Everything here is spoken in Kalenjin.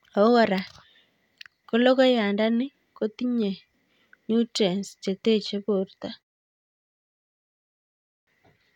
ako kora kologoyandani kotinye nutrients cheteche borto